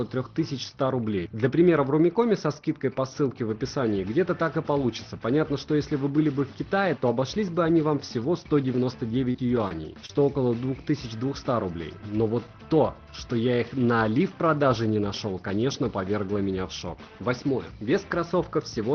3100 рублей. Для примера в Румикоме со скидкой по ссылке в описании где-то так и получится. Понятно, что если вы были бы в Китае, то обошлись бы они юаней вам всего 199 юаней, что около 2200 рублей. Но вот то, что я их на Али в продаже не нашел, конечно, повергло меня в шок. Восьмое. Вес кроссовка всего